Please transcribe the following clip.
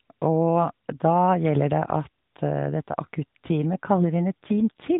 Og da gjelder det at dette akutt-teamet kaller inn et team til.